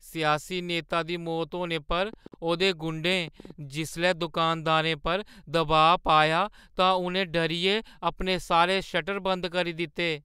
सियासी नेता दी मौत होने पर ओह्दे गुंडें जिसलै दुकानदारें पर दबाऽ पाया तां उʼनें डरियै अपने सारे शटर बंद करी दित्ते।